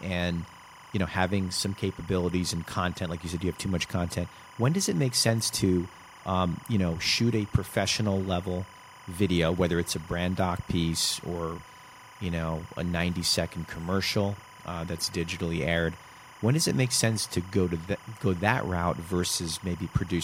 and you know having some capabilities and content, like you said, you have too much content. When does it make sense to um, you know shoot a professional level video, whether it's a brand doc piece or you know a 90 second commercial uh, that's digitally aired? when does it make sense to go to the, go that route versus maybe producing